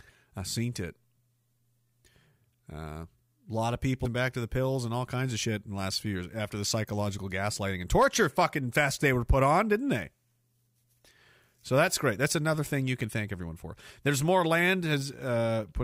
I seen it. Uh, a lot of people and back to the pills and all kinds of shit in the last few years after the psychological gaslighting and torture fucking fest they were put on, didn't they? So that's great. That's another thing you can thank everyone for. There's more land has uh, put